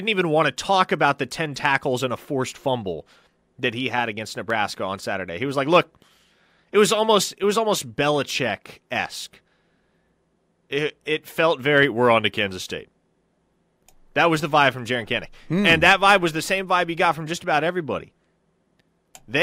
even want to talk about the 10 tackles and a forced fumble that he had against Nebraska on Saturday. He was like, "Look, it was almost it was almost Belichick esque. It it felt very we're on to Kansas State. That was the vibe from Jaren Kanak, hmm. and that vibe was the same vibe you got from just about everybody. They